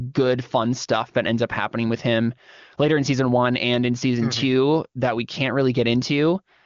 good, fun stuff that ends up happening with him later in season one and in season mm-hmm. two that we can't really get into.